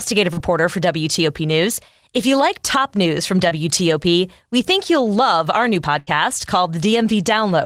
investigative reporter for WTOP News. If you like top news from WTOP, we think you'll love our new podcast called The DMV Download,